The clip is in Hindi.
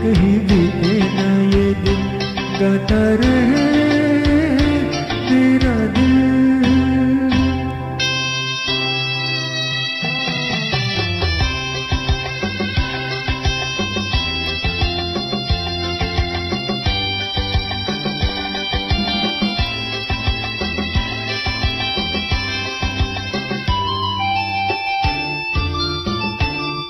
कहीं बीते ना ये दिन काटा रहे